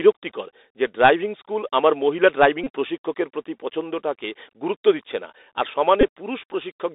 বিরক্তিকর যে driving school আমার মহিলা ড্রাইভিং প্রশিক্ষকের প্রতি পছন্দটাকে গুরুত্ব দিচ্ছে না, আর সমানে পুরুষ প্রশিক্ষকদের